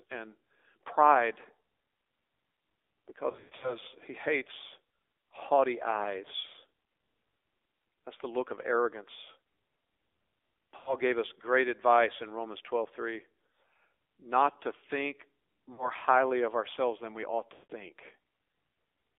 and pride, because He says He hates haughty eyes. That's the look of arrogance. Paul gave us great advice in Romans twelve three, not to think more highly of ourselves than we ought to think.